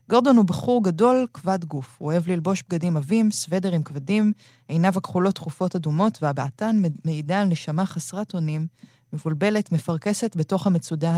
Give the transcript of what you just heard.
גורדון הוא בחור גדול, כבד גוף. הוא אוהב ללבוש בגדים עבים, סוודרים כבדים, עיניו הכחולות תכופות אדומות, והבעתן מעידה על נשמה חסרת אונים, מבולבלת, מפרכסת בתוך המצודה